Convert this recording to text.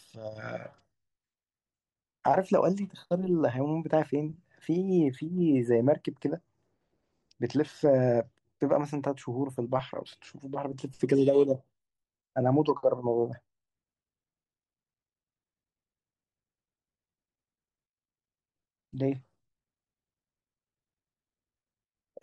عارف لو قال لي تختار الهيموم بتاعي فين في في زي مركب كده بتلف بتبقى مثلا تلات شهور في البحر أو ست شهور في البحر بتلف في كذا دولة أنا هموت وأجرب الموضوع ده ليه